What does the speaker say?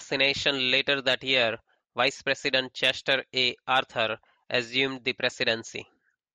assassination later that year, Vice President Chester A. Arthur assumed the presidency.